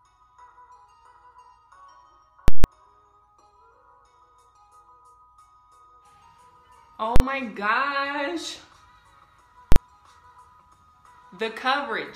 Oh my gosh. The coverage.